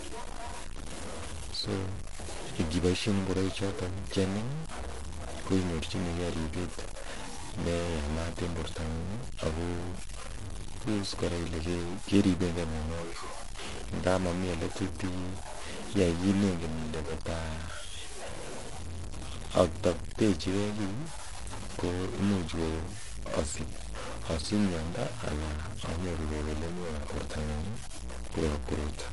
iniboishen ingoraik kenyorchinege akot nebo ngab yaikit neingen Ile ak taktechi ke kiten ko imuche asinyorchike kole